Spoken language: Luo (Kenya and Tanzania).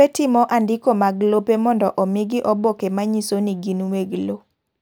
timo andiko mag lope mondo omigi oboke manyiso ni gin weg lo.